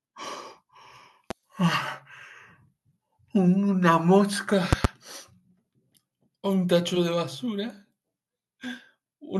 ah, Una mosca, un tacho de basura,